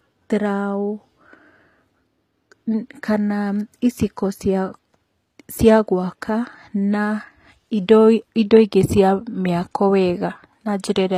trough kana iciko cia cia gwaka, na indo ingĩ cia mĩako wega, na njĩra ĩrĩa